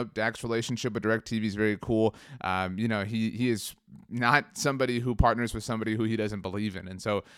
Dak's relationship with DirecTV is very cool. Um, you know, he he is not somebody who partners with somebody who he doesn't believe in. And so